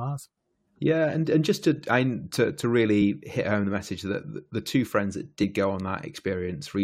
ours. Yeah, and, and just to, I, to to really hit home the message that the two friends that did go on that experience